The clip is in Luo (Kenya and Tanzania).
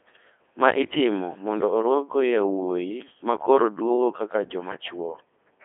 Ma itimo mondo orwakgo yowuoyi ma koro duogo kaka joma chwo.